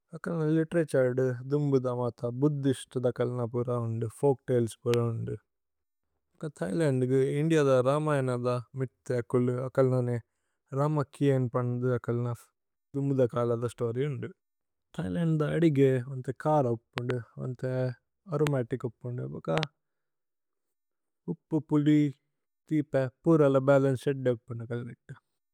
അകല്ന ലിതേരതുരേ ദു,। ദുമ്ബു ദ മത, ബുദ്ധിസ്തു ദ കല്ന പുര ഓന്ദു, ഫോല്ക്। തലേസ് പുര ഓന്ദു। ഥൈലന്ദു ഇന്ദിഅദ രമയന ദ। മിഥ് ഏകുലു, അകല്ന നേ രമകിഅന് പന്ദു അകല്ന ദുമ്ബു। ദ കല ദ സ്തോരി ഓന്ദു ഥൈലന്ദ അദിഗേ വന്തേ കാര। ഉപ്പോന്ദു വന്തേ അരോമതിക് ഉപ്പോന്ദു, ബക ഉപ്പു, പുദി। തീപേ പുരല ബലന്ചേ ഏദ്ദ ഉപ്പോന്ദു കല്നി